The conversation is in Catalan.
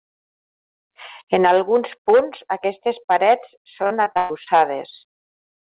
En alguns punts aquestes parets són atalussades.